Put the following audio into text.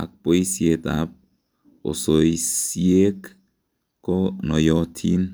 ak boisiet ab osoisiek ko noiyotin